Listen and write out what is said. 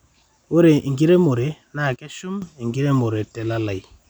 ore enkiremore naa keshum enkiremore telalai